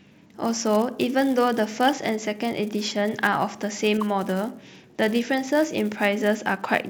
also even though the first and second edition are of the same model the differences in prices are quite